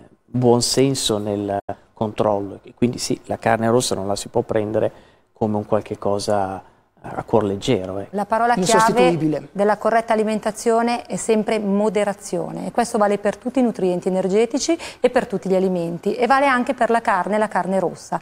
buon senso nel controllo, quindi sì, la carne rossa non la si può prendere come un qualche cosa a cuor leggero. Eh. La parola chiave della corretta alimentazione è sempre moderazione e questo vale per tutti i nutrienti energetici e per tutti gli alimenti e vale anche per la carne la carne rossa.